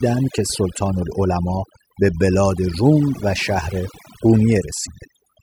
میدن که سلطان العلماء به بلاد روم و شهر قونیه رسیده